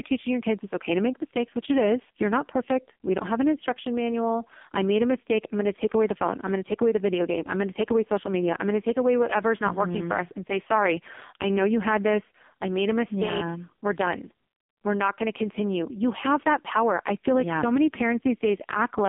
teaching your kids it's okay to make mistakes, which it is. You're not perfect. We don't have an instruction manual. I made a mistake. I'm going to take away the phone. I'm going to take away the video game. I'm going to take away social media. I'm going to take away whatever's not mm-hmm. working for mm-hmm. us and say, sorry, I know you had this. I made a mistake. Yeah. We're done we're not going to continue. You have that power. I feel like yeah. so many parents these days act